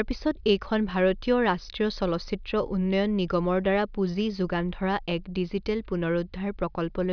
পিছত, এইখন ভাৰতীয় ৰাষ্ট্ৰীয় চলচ্চিত্ৰ উন্নয়ন নিগমৰ দ্বাৰা পুঁজি যোগান ধৰা এক ডিজিটেল পুনৰুদ্ধাৰ প্ৰকল্পলৈ